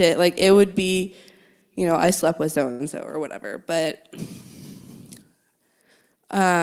shit. Like, it would be, you know, I slept with so and so or whatever. But um,